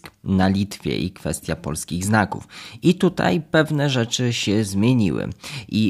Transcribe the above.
na Litwie i kwestia polskich znaków. I tutaj pewne rzeczy się zmieniły. I